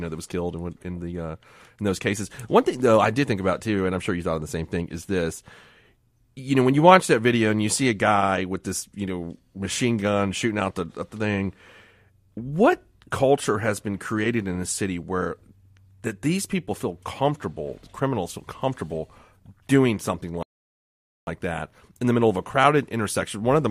know that was killed in, in the uh, in those cases. One thing though, I did think about too, and I'm sure you thought of the same thing, is this. You know, when you watch that video and you see a guy with this, you know, machine gun shooting out the, the thing, what culture has been created in a city where that these people feel comfortable, criminals feel comfortable doing something like that in the middle of a crowded intersection, one of the